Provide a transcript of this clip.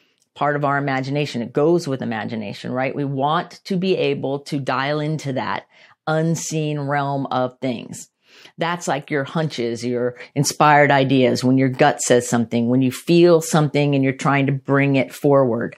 part of our imagination. It goes with imagination, right? We want to be able to dial into that unseen realm of things. That's like your hunches, your inspired ideas, when your gut says something, when you feel something and you're trying to bring it forward.